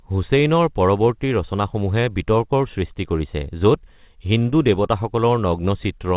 হুছেইনৰ পৰৱৰ্তী ৰচনাসমূহে বিতৰ্কৰ সৃষ্টি কৰিছে, য’ত হিন্দু দেৱতাসকলৰ নগ্ন চিত্ৰণ,